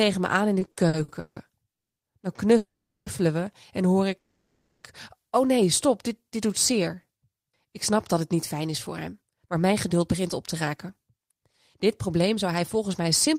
tegen me aan in de keuken. Dan knuffelen we en hoor ik: Oh nee, stop, dit, dit doet zeer. Ik snap dat het niet fijn is voor hem, maar mijn geduld begint op te raken. Dit probleem zou hij volgens mij simpel